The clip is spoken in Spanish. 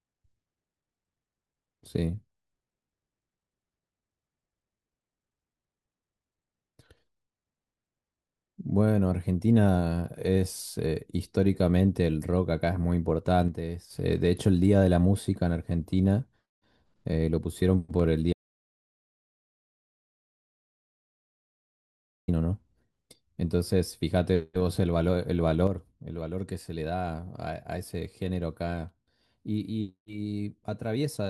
Sí. Bueno, Argentina es eh, históricamente el rock acá es muy importante. es, eh, de hecho, el Día de la Música en Argentina eh, lo pusieron por el día ¿no? Entonces, fíjate vos el valor, el valor, el valor que se le da a, a ese género acá. Y, y y atraviesa